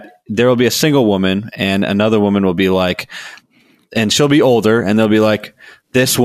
there will be a single woman and another woman will be like and she'll be older and they'll be like this